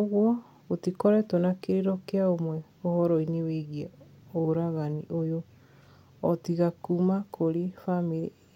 ugwo, gutikoretwo na kiriro kia umwe uhoro wigie uragani uyu, o tiga kuuma kuri famiri iria